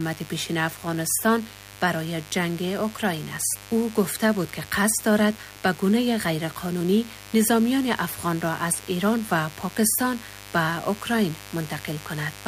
پیشین افغانستان برای جنگ اوکراین است. او گفته بود که قصد دارد به گونه غیرقانونی نظامیان افغان را از ایران و پاکستان به اوکراین منتقل کند.